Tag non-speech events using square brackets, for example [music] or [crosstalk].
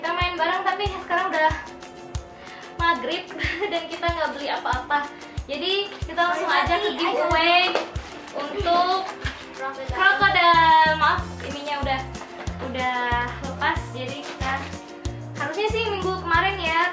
main bareng tapi sekarang udah maghrib [laughs] dan kita nggak beli apa-apa. Jadi kita langsung aja ke giveaway untuk krokodil. Maaf, ininya udah udah